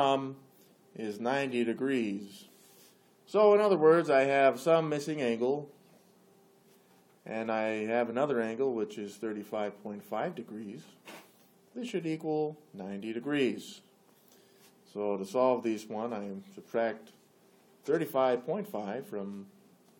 sum is 90 degrees. So, in other words, I have some missing angle, and I have another angle which is 35.5 degrees. This should equal 90 degrees. So to solve these one, I subtract 35.5 from